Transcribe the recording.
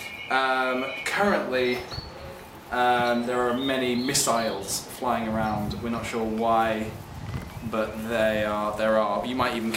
be like. Um, currently, um, there are many missiles flying around. We're not sure why but they are, there are, you might even